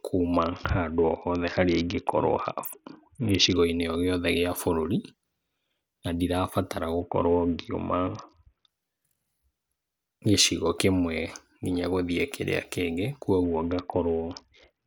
kuuma handũ o hothe harĩa ingĩkorwo ha, gĩcigo-inĩ o gĩothe gĩa bũrũri, na ndirabatara gũkorwo ngiuma gĩcigo kĩmwe nginya gũthiĩ kĩrĩa kĩngĩ, koguo ngakorwo